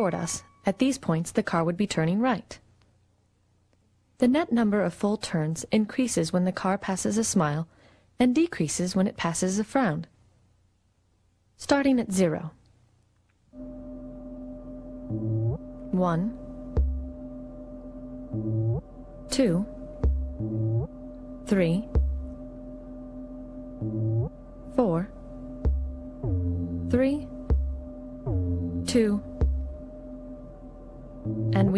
toward us, at these points, the car would be turning right. The net number of full turns increases when the car passes a smile and decreases when it passes a frown. Starting at zero. One, two, and we